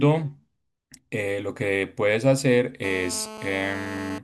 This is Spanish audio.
eh, lo que puedes hacer es em,